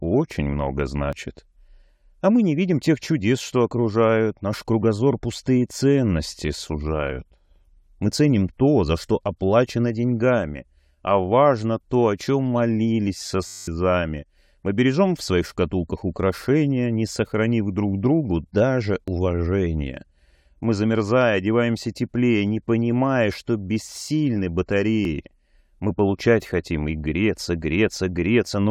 очень много значит. А мы не видим тех чудес, что окружают, наш кругозор пустые ценности сужают. Мы ценим то, за что оплачено деньгами, а важно то, о чем молились со слезами. Мы бережем в своих шкатулках украшения, не сохранив друг другу даже уважения — мы, замерзая, одеваемся теплее, не понимая, что бессильны батареи. Мы получать хотим и греться, греться, греться, но